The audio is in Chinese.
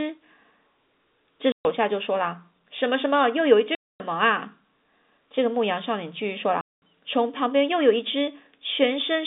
这手下就说啦：“什么什么，又有一只么啊？”这个牧羊少年继续说了：“从旁边又有一只全身